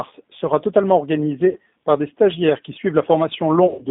mars sera totalement organisé par des stagiaires qui suivent la formation longue de